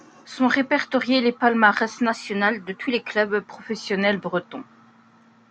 Sont répertorier les palmarès national de tous les clubs professionnel breton.